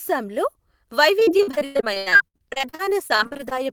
అస్సాంలో వైవిధ్యభరితమైన ప్రధాన సాంప్రదాయ